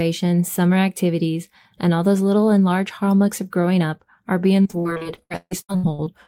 graduation, summer activities, and all those little and large hallmarks of growing up are being thwarted or at least on hold